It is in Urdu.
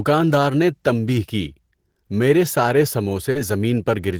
دکاندار نے تنبیہ کی، میرے سارے سموسے زمین پر گر